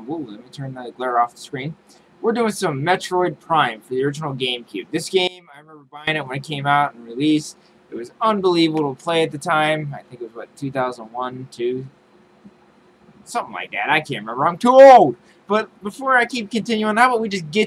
Whoa, let me turn the glare off the screen. We're doing some Metroid Prime for the original GameCube. This game, I remember buying it when it came out and released. It was unbelievable to play at the time. I think it was, what, 2001, 2? Something like that. I can't remember. I'm too old! But before I keep continuing, how about we just get